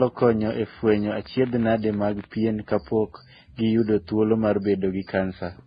konyo e fwenyo achiedhnade mag pien kapok giyudo thuolo mar bedo gi kansa.